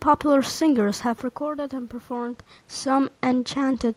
popular singers have recorded and performed "Some Enchanted